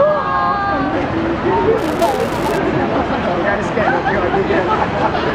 got a schedule. You're going to do this.